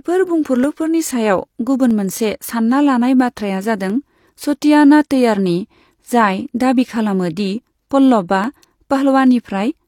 बेफोर बुंफुरलुफोरनि सायाव गुबुन मोनसे सान्ना लानाय बाथ्राया जादों सथिआनाथैयारनि, जाय दाबि खालामो दि पल्लबआ पहलवानिफ्राय